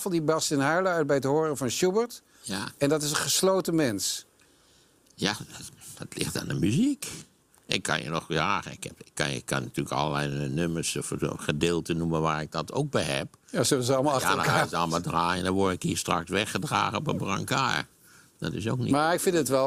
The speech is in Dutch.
die barst in huilen uit bij het horen van Schubert. Ja. En dat is een gesloten mens. Ja, dat ligt aan de muziek. Ik kan je nog, ja, ik, heb, ik, kan, ik kan natuurlijk allerlei nummers of gedeelten noemen waar ik dat ook bij heb. Ja, zullen ze allemaal achter elkaar? Ja, allemaal draaien dan word ik hier straks weggedragen op een brancard. Dat is ook niet... Maar ik vind het wel,